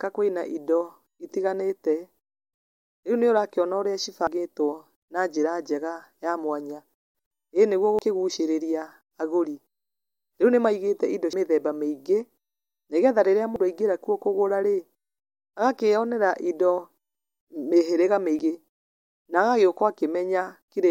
kwĩna indo citiganĩte, rĩu nĩ ũrakĩona ũrĩa cibangĩtwo na njĩra njega ya mwanya, ĩĩ nĩguo gũkĩgucĩrĩria agũri, rĩu nĩ maigĩte indo mĩthemba maingĩ, nĩ getha rĩrĩa mũndũ aingĩra kuo kũgũra rĩ, agakĩyonera indo, mĩhĩriga maingĩ, nagagĩũka akĩmenya kĩrĩa